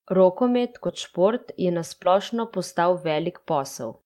Rokomet kot šport je na splošno postal velik posel.